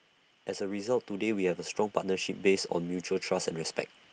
as A result today we have A strong partnership based on mutual trust and respect